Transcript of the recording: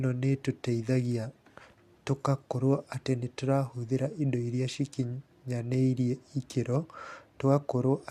ĩno nĩ ĩtũteithagia tũkakorwo atĩ nĩ tũrahũthĩra indo irĩa cikinyanĩirie ikĩro, tũgakorwo